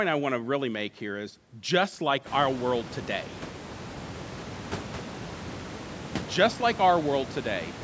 I want to really make here is just like our world today, just like our world today,